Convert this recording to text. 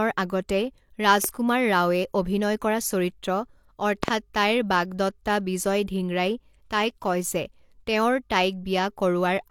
আগতে ৰাজকুমাৰ ৰাওয়ে অভিনয় কৰা চৰিত্ৰ অৰ্থাৎ তাইৰ বাগদত্তা বিজয় ধিংৰাই তাইক কয় যে তেওঁৰ তাইক বিয়া কৰোৱাৰ